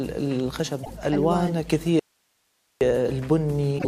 الخشب ألوانه كثيرة البني